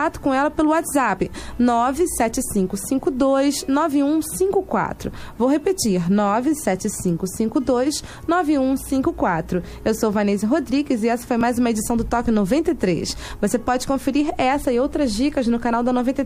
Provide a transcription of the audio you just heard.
com ela pelo WhatsApp 97552 9154. Vou repetir, 97552 9154. Eu sou Vanessa Rodrigues e essa foi mais uma edição do Toque 93. Você pode conferir essa e outras dicas no canal da 93